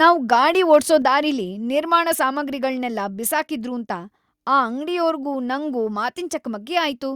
ನಾವ್‌ ಗಾಡಿ ಓಡ್ಸೋ ದಾರಿಲಿ ನಿರ್ಮಾಣ ಸಾಮಗ್ರಿಗಳ್ನೆಲ್ಲ ಬಿಸಾಕಿದ್ರೂಂತ ಆ ಅಂಗ್ಡಿಯೋರ್ಗೂ ನಂಗೂ ಮಾತಿನ್ ಚಕಮಕಿ ಆಯ್ತು.